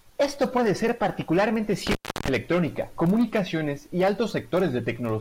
Esto puede ser particularmente cierto electrónica, comunicaciones y altos sectores de tecnología.